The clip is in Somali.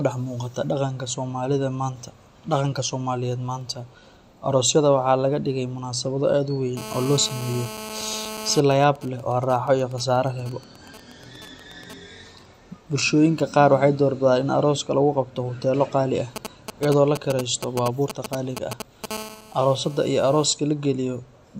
dax muqata daqanka somaliyeed manta arosyaada waxaa laga dige munaabaad aad u weyn oo lo sameyo si layab leh oo raxa iyo qasara, bulshoyinka qaar waxee dalbaadan in arosyaada lagu qabto hotela qali ah iyada oo la kiresto babur qali ah arosada iyo aroska lagaliyo